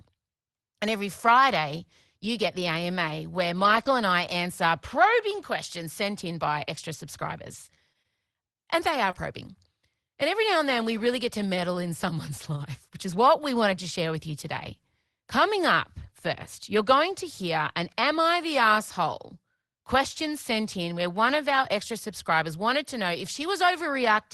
And every Friday, you get the AMA, where Michael and I answer probing questions sent in by extra subscribers. And they are probing. And every now and then, we really get to meddle in someone's life, which is what we wanted to share with you today. Coming up first, you're going to hear an Am I the Asshole? question sent in where one of our extra subscribers wanted to know if she was overreacting